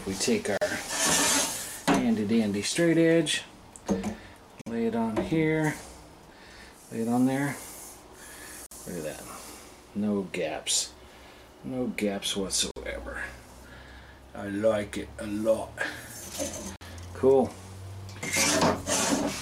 if we take our handy dandy straight edge lay it on here lay it on there look at that no gaps. No gaps whatsoever. I like it a lot. Cool.